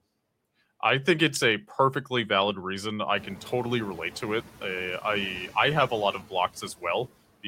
I think it's a perfectly valid reason. I can totally relate to it. Uh, I I have a lot of blocks as well